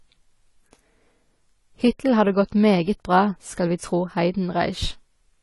Hittil har det gått meget bra, skal vi tro Heidenreich.